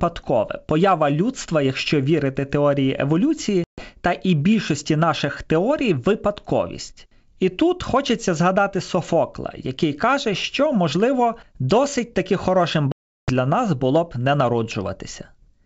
випадкове, поява людства, якщо вірити теорії еволюції, та і більшості наших теорій випадковість. І тут хочеться згадати Софокла, який каже, що, можливо, досить таки хорошим для нас було б не народжуватися.